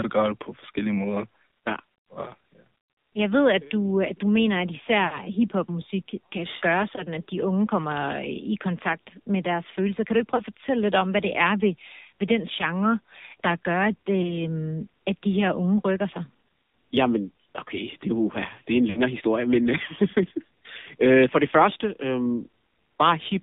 der gør det på forskellige måder. Ja. Bare jeg ved, at du, at du mener, at især hiphopmusik kan gøre sådan, at de unge kommer øh, i kontakt med deres følelser. Kan du ikke prøve at fortælle lidt om, hvad det er ved, ved den genre, der gør, at, øh, at de her unge rykker sig? Jamen, okay, det er jo det er en længere historie, men øh, for det første, øh, bare hiphop